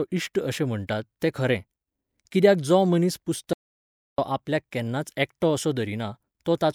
इश्ट अशें म्हणटात, तें खरें. कित्याक जो मनीस पुस्तक तो आपल्याक केन्नाच एकटो असो धरीना, तो ताचो